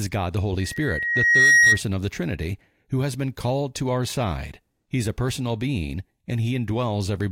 God the Holy Spirit, the third person of the Trinity, who has been called to our side. He's a personal being, and he indwells every